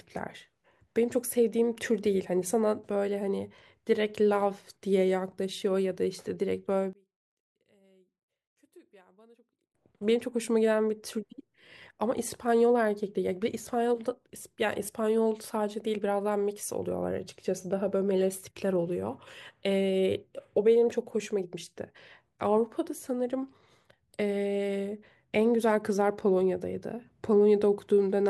tipler. Benim çok sevdiğim tür değil. Hani sana böyle hani direkt love diye yaklaşıyor ya da işte direkt böyle bir ee, kötü yani bana çok benim çok hoşuma gelen bir tür değil. Ama İspanyol erkek Yani bir İspanyol, da- İs- yani İspanyol sadece değil biraz daha mix oluyorlar açıkçası. Daha böyle melez tipler oluyor. Ee, o benim çok hoşuma gitmişti. Avrupa'da sanırım ee, en güzel kızlar Polonya'daydı. Polonya'da okuduğum dönemde